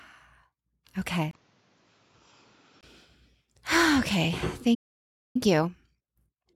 Okay. Okay, thank you.